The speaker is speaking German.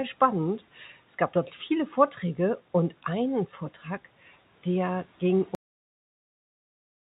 spannend. Es gab dort viele Vorträge und einen Vortrag, der ging um